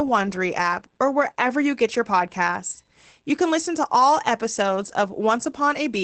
Wondery app or wherever you get your podcast. You can listen to all episodes of Once Upon a Beat